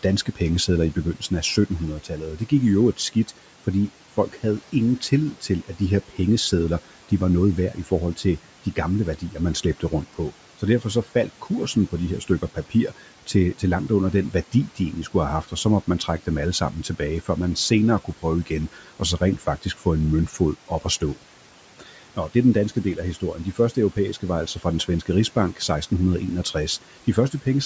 danske pengesedler i begyndelsen af 1700-tallet. Og det gik i øvrigt skidt, fordi folk havde ingen tillid til, at de her pengesedler de var noget værd i forhold til de gamle værdier, man slæbte rundt på. Så derfor så faldt kursen på de her stykker papir til, til langt under den værdi, de egentlig skulle have haft, og så måtte man trække dem alle sammen tilbage, før man senere kunne prøve igen, og så rent faktisk få en møntfod op at stå. Nå, det er den danske del af historien. De første europæiske var altså fra den svenske Rigsbank 1661. De første pengesedler,